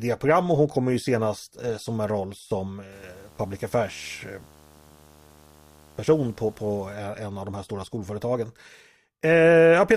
idéprogram och hon kommer ju senast eh, som en roll som eh, public affairs eh, person på, på e, en av de här stora skolföretagen. ja, Peter,